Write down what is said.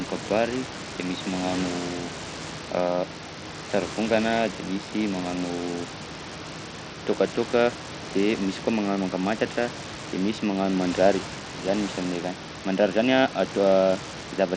kabary, de misy magnano sary vongana, de misy magnano tôkatôka, de misy koa magnano ankamantatra, de misy magnano mandrary, zany misy aminay akagny. Mandrary zany atao zavatra